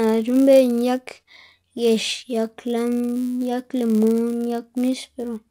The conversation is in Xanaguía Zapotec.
Naꞌ c̲h̲uꞌnnbeyná yag yex, yag lim, yag limun, yag mispero.